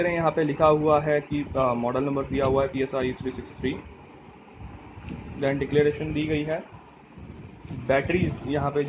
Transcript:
करें यहाँ पे लिखा हुआ है कि मॉडल नंबर दिया हुआ है P S R E three six three then declaration दी गई है बैटरीज यहाँ पे